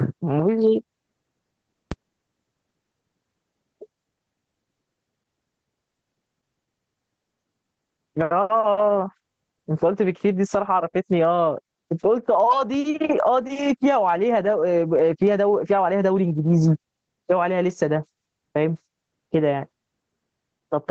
مفيش غير- اه انت قلت بكتير دي الصراحه عرفتني اه انت قلت اه دي اه دي فيها وعليها دو... آه، فيها دو... فيها وعليها دوري انجليزي فيها وعليها لسه ده فاهم كده يعني طب